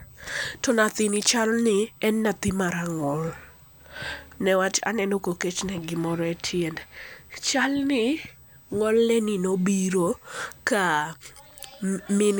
to nathini chal ni en nathi marang'ol newach aneno koketne gimoro e tiende. Chal ni ng'ol ne ni nobiro ka min